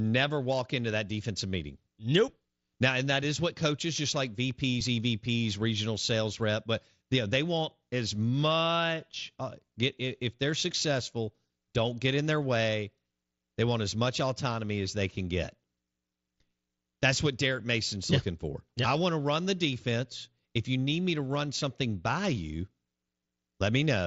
never walk into that defensive meeting. Nope. Now, and that is what coaches, just like VPs, EVPs, regional sales rep, but you know, they want as much. Uh, get if they're successful, don't get in their way. They want as much autonomy as they can get. That's what Derek Mason's yeah. looking for. Yeah. I want to run the defense. If you need me to run something by you, let me know.